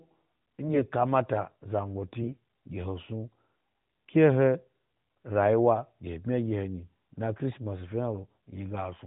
nɗye kamata zangotiwo snu ke le rayiwa e tib mya bmya. Dna crismasi dye inna lo, asmu